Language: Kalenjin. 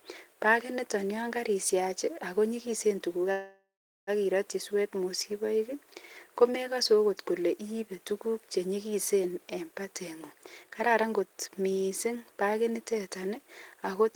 bakit niton nishach akonyikisen tuguk irotyi swet mosiboik komekase okot Kole iibe tuguk chuton chenyikisen en batengun Karan kot mising bakinitetan